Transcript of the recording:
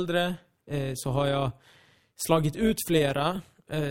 äldre eh, så har jag slagit ut flera